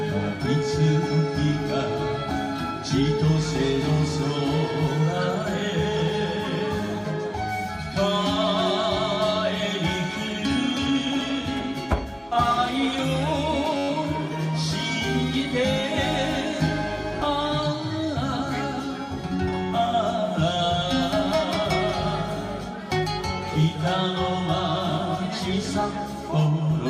かいつの日か千歳の空北の街札幌の